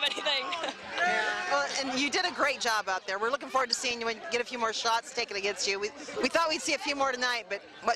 anything. yeah. Well, and you did a great job out there. We're looking forward to seeing you and get a few more shots taken against you. We, we thought we'd see a few more tonight, but what,